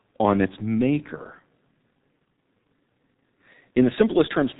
on its maker. In the simplest terms